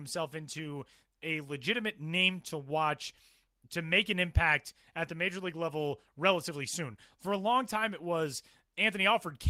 himself into a legitimate name to watch to make an impact at the major league level relatively soon. For a long time, it was Anthony Alford